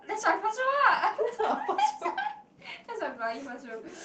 that's my first row lah that's my bloody first